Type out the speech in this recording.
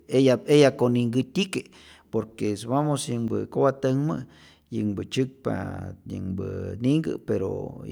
eya eya koninhkätyike', por que supongamos yänhpä koatäkmä yänhpä tzyäkpa yänpä ninhkä, pero